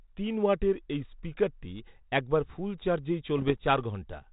তিন ওয়াটের এই ষ্পিকারটি একবার ফুল চার্জেই চলবে চার ঘণ্টা